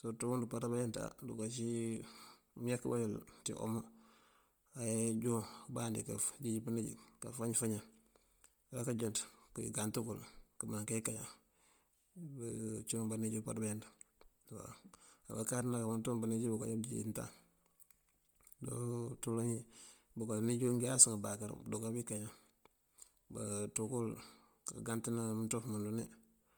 Surëtú wund umpaţ bayënt aduka cí mëyek bayul ţí omo ayëjoon ibandi këjeej pënij kafañ fañan á kajënţ këgant kul këmaŋ kaye kayan, cúun banij umpaţ bayënţ waw. Á bakáaţ nak bamënţ bukuŋ banij bukal abëjeej untaŋ ţul. Bukanij ngëyas ngëbáakar buduka bí kayan baţú kul kagantëna mënţop mundane